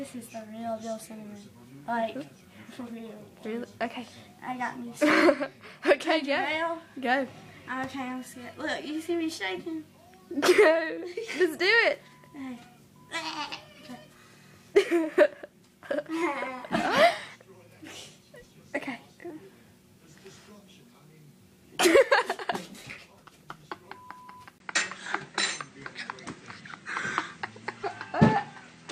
this is the real deal cinnamon, like for real. Really? Okay. I got me. okay, go. go. Okay, I'm scared. Look, you see me shaking. Go. Let's do it. Okay.